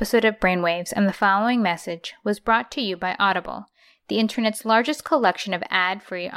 episode of Brainwaves and the following message was brought to you by Audible, the internet's largest collection of ad free